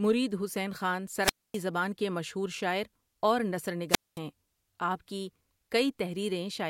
مرید حسین خان زبان کے مشہور شاعر اور نثرنگارہیں آپ کی کئی تحریریں شائع